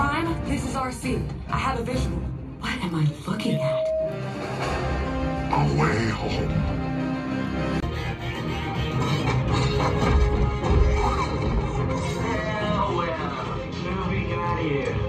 Prime, this is our scene. I have a visual. What am I looking at? A way home.